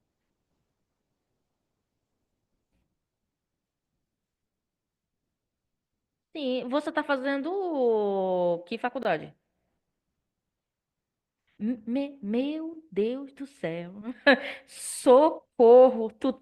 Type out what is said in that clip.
Sim, você tá fazendo que faculdade? M- me- meu Deus do céu. Socorro! Tu